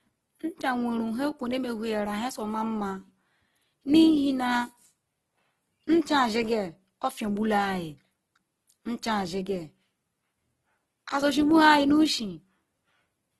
Ncha weru nhe kun mehuyara nhe ye manma nk-ihena Ncha dige orpio-gbule anyi, Nchs siga aya-shem-qbu-anwhuanye nu nsjen.